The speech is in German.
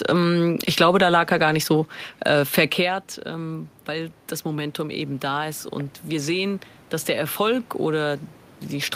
ähm, ich glaube, da lag er gar nicht so äh, verkehrt, ähm, weil das Momentum eben da ist. Und wir sehen, dass der Erfolg oder die Strahlkraft